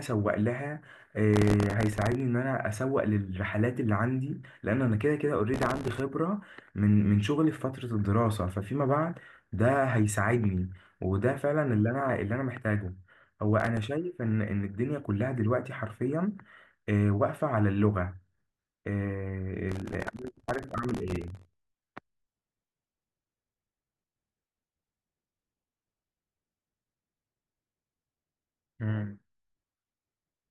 اسوق لها آه، هيساعدني ان انا اسوق للرحلات اللي عندي لان انا كده كده اوريدي عندي خبره من من شغلي في فتره الدراسه ففيما بعد ده هيساعدني وده فعلا اللي انا اللي انا محتاجه هو انا شايف ان ان الدنيا كلها دلوقتي حرفيا آه، واقفه على اللغه آه، ال- انا مش عارف اعمل ايه مم.